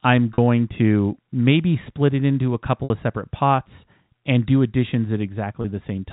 I'm going to maybe split it into a couple of separate pots and do additions at exactly the same